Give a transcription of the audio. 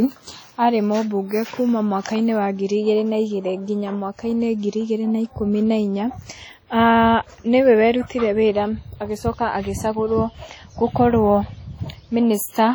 arĩ mũbunge kuuma mwaka-inĩ wa ngiri igĩrĩ na igĩrĩ, nginya mwaka-inĩ ngiri igĩrĩ na ikũmi na inya, aah nĩwe werutire wĩra, agĩcoka agĩcagũrwo gũkorwo mĩnĩsta